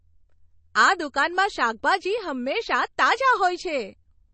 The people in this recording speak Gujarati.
આ દુકાનમાં શાકભાજી હંમેશા તાજા હોય છે.